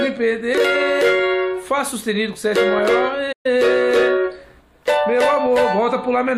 me perder. Fá sustenido com sétima maior. É. Meu amor, volta pro Lá